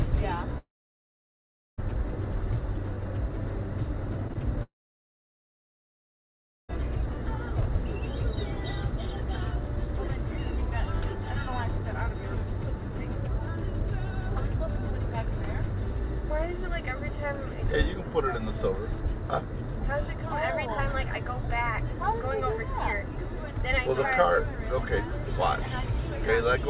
time. Yeah, you can put it in the silver. Huh? How does it come every time? Like I go back, going over here, then I. Well, the car. Okay, watch. Okay, let